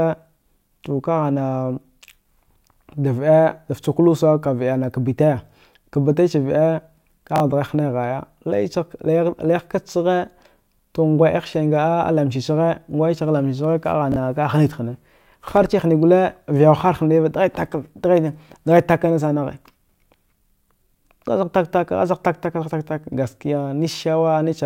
to kana da fda, fucu luss kafdi beti, kbeti cif vda ka gha dagha da hani ghaya blagha kadze cigha wa'agha shinge, wala cigha namsi, kan hini da hina harci gwan, viyawa harciva gwil ka thtka nickena. Ize tka-tka tke gaskiya nise su-wa